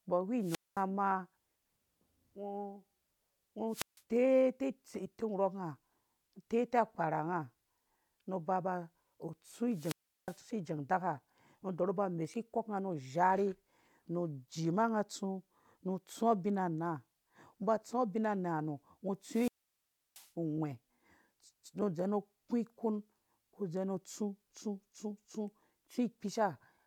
mbɔ wii maa ngɔ ngɔ terh te itim rhɔk ngɔ terhto akparha ngo nu ba ba tsusu tsusu ijeng daka nu dɔrhu ba mesi ikɔk nga nu zharhe nu jima nga tsu nu tsu abin anaa ba sing abin anaa nɔ ngɔ ughwe nu wandzen ku ikon tsu tsu tsu tsu ikpia